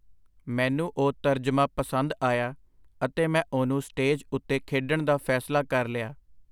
ਮੈਨੂੰ ਉਹ ਤਰਜਮਾ ਪਸੰਦ ਆਇਆ, ਅਤੇ ਮੈਂ ਉਹਨੂੰ ਸਟੇਜ ਉਤੇ ਖੇਡਣ ਦਾ ਫੈਸਲਾ ਕਰ ਲਿਆ.